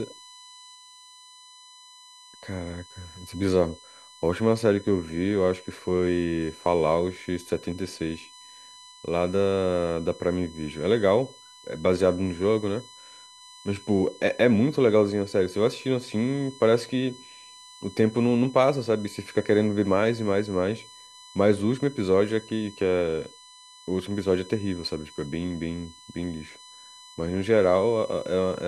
Caraca, isso é bizarro. A última série que eu vi, eu acho que foi Fallout setenta e seis. lá da, da Prime Video. É legal, é baseado num jogo, né? Mas, tipo, é, é muito legalzinho a série. Se eu assistindo assim, parece que o tempo não, não passa, sabe? Você fica querendo ver mais e mais e mais. Mas o último episódio é que, que é. O último episódio é terrível, sabe? Tipo, é bem, bem, bem lixo. Mas no geral, a- a- é,